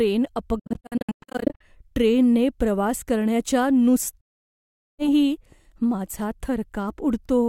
Train अपघातानंतर ट्रेनने प्रवास करण्याच्या नुसत्या विचारानेही माझा थरकाप उडतो.